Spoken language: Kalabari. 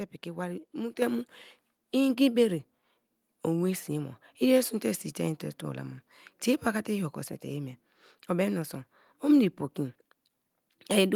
piki wari mutemu ngi bere o win sin mo lyeri sun te sitein te tuo lama, tie paka te i oko ame te ye mie o bem mieso omni poki a ye du